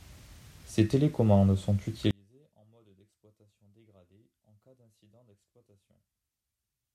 Ces télécommandes sont utilisées en mode d'exploitation dégradé en cas d'incident d'exploitation.